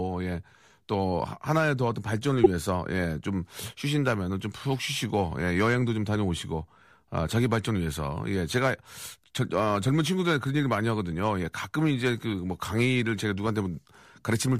예. 또 하나의 더 어떤 발전을 위해서 예, 좀 쉬신다면은 좀 푹 쉬시고 예, 여행도 좀 다녀오시고 아, 자기 발전을 위해서 예, 제가 저, 아, 어, 젊은 친구들 그런 얘기 많이 하거든요. 예, 가끔은 이제 그 뭐 강의를 제가 누구한테 뭐 가르침을